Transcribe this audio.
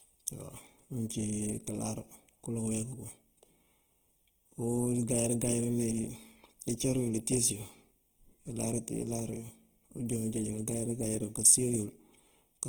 Uncí uláar karo unleemp wël koongayël gayëlin incarëyil itíis yun. Iláar yun yuyu joon unjeej kangayël gayëlin kasíiyël,